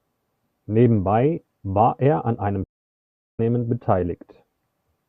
Nebenbei war er an einem Taxi-Unternehmen beteiligt.